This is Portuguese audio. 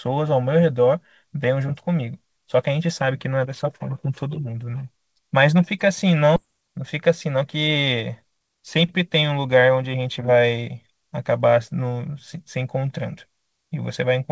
pessoas ao meu redor venham junto comigo. Só que a gente sabe que não é dessa forma com todo mundo, né? Mas não fica assim, não. Não fica assim, não, que sempre tem um lugar onde a gente vai acabar se- no, se, se encontrando. E você vai